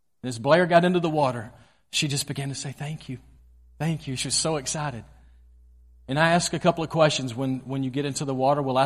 And as Blair got into the water, she just began to say, Thank you. Thank you. She was so excited. And I ask a couple of questions when, when you get into the water. We'll